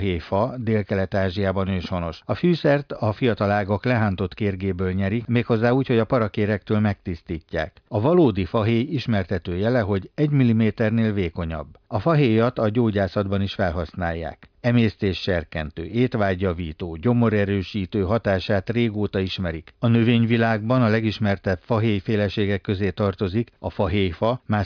fahéfa Dél-Kelet-Ázsiában őshonos. A fűszert a fiatalágok lehántott kérgéből nyerik, méghozzá úgy, hogy a parakérektől megtisztítják. A valódi fahé ismertető jele, hogy 1 mm-nél vékonyabb. A fahéjat a gyógyászatban is felhasználják. Emésztés serkentő, étvágyjavító, gyomorerősítő hatását régóta ismerik. A növényvilágban a legismertebb féleségek közé tartozik a fahéjfa, más